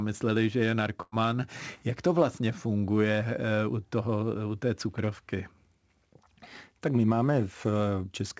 mysleli, že je narkoman. Jak to vlastně funguje eh, u, toho, u té cukrovky? Tak my máme v eh, České